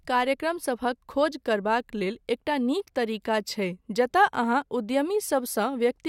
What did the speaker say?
कार्यक्रमसभक खोज करबाक लेल एकटा नीक तरीका छै जतय अहाँ उद्यमीसभसँ व्यक्तिगत